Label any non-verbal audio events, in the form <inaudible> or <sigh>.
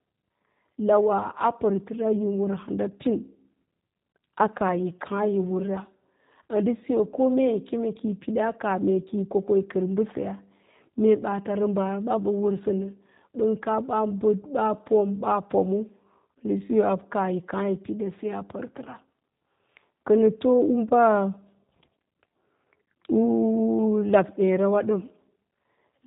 lawa a pərtəra yin wərhanda pin, a kaa yi káá yi wərra ndə siyo ko mee yi kem ki yi piɗaa kaa mee kiyi ko, ko yi kər mbəseyaa, mee ɓaata rəmbaaɓa mbə wərsə nə, mbən káá ɓaa bəɗ ɓaa pom-ɓaa pomo, ndə a kaa yi káá yi piɗəla pə a pərtəra. Kə nə too u baa <hesitation> lak'ɗéérawa ɗəm.